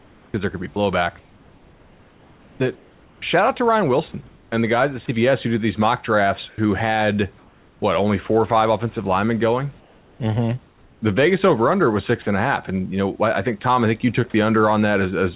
because there could be blowback. That shout out to Ryan Wilson and the guys at CBS who did these mock drafts who had what only four or five offensive linemen going. Mm-hmm. The Vegas over under was six and a half, and you know I think Tom, I think you took the under on that as as,